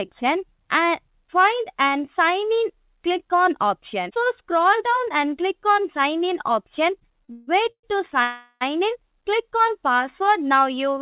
section and find and sign in click on option. So scroll down and click on sign in option. Way to sign in? Click on password. Now you